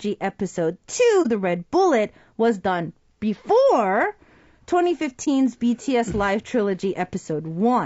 episode 2, The Red Bullet, was done before 2015's BTS Live Trilogy Episode 1.